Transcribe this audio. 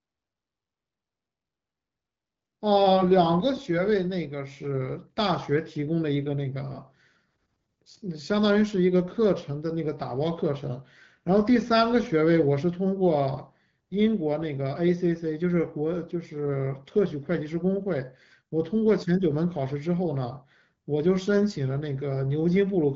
哦，两个学位，那个是大学提供的一个那个，嗯相当于是一个课程的那个打包课程。然后第三个学位，我是通过英国那个 ACC，就是国就是特许会计师工会，我通过前九门考试之后呢，我就申请了那个牛津布鲁